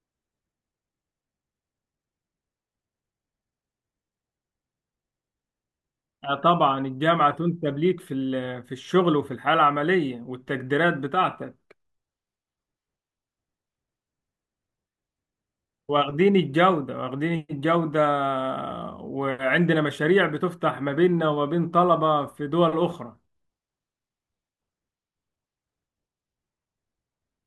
آه، طبعا الجامعة تنسب ليك في ال- في الشغل وفي الحالة العملية والتقديرات بتاعتك واخدين الجودة واخدين الجودة وعندنا مشاريع بتفتح ما بيننا وما بين طلبة في دول أخرى